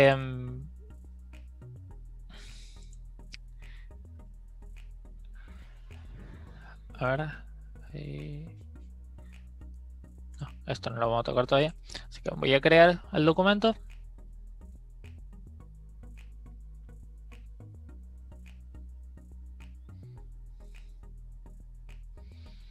Em, ahora eh, No, esto no lo vamos a tocar todavía. Así que voy a crear el documento.